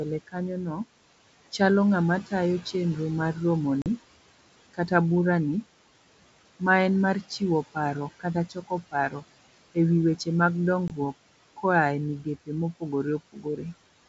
mbele kanyo no, chalo ng'ama tayo chenro mar romo ni, kata bura ni, ma en mar chiwo paro kata choko paro, e wi weche mag dongruok koae migepe mopogore opogore.